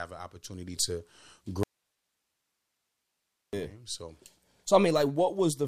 have an opportunity to grace Yeah. I mean? So. So I mean, like, what was the